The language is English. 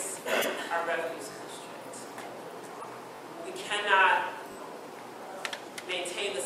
our revenues constrict. We cannot maintain the